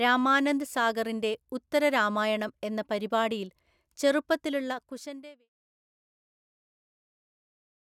രാമാനന്ദ് സാഗറിന്റെ ഉത്തര രാമായണം എന്ന പരിപാടിയില്‍ ചെറുപ്പത്തിലുള്ള കുശന്റെ വേഷം ചെയ്ത് ജോഷി തന്റെ അഭിനയ